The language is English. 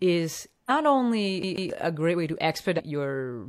is not only a great way to expedite your